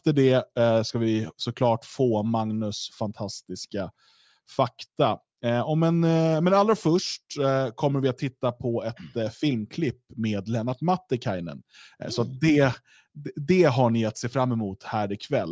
det eh, ska vi såklart få Magnus fantastiska fakta. Eh, om en, eh, men allra först eh, kommer vi att titta på ett filmklipp med Lennart Mattikainen. så det, det har ni att se fram emot här ikväll.